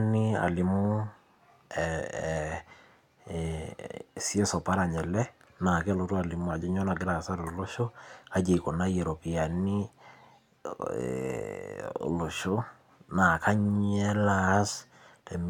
alimu, Cs oparanya ele, naa kelotu alimu ajo kainyoo nagira aasa tolosho, kaji eikunayie eikunayie ropiyiani olosho ,naa kainyo elo aas te